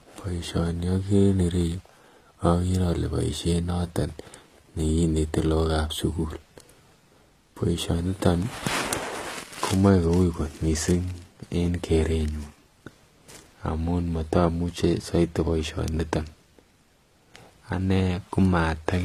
Boisioni oken ireyu okere ole boisiet noton nekinete lookab sugul boisioniton komoe koui kot missing en kerenyun amun motomuche soiti boisioniton. Anee